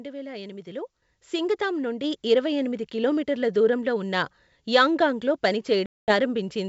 రెండువేల ఎనిమిదిలో, సింగతామ్ నుండి ఇరవై ఎనిమిది కిలోమీటర్ల దూరంలో ఉన్న యాంగాంగ్లో పనిచేయడం ప్రారంభించింది.